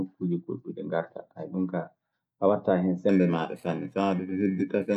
nokkuuji goɗɗuɗe ngartaa. ɗun kaa a waɗtaa hen sembe maaɗa sanne, s-p wanaa ɗun ko heddii kaseŋ